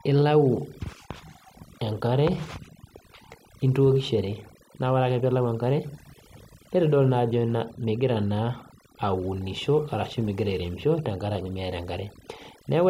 ilau enkare, nintokishore. Na ore ake pilau enkare, nitodolu najo migira naa aunisho arashu migira airemisho tenkaraki miata enkare. Neeku